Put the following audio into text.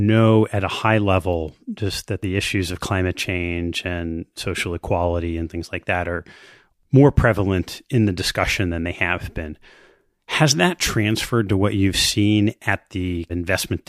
know at a high level just that the issues of climate change and social equality and things like that are more prevalent in the discussion than they have been. Has that transferred to what you've seen at the investment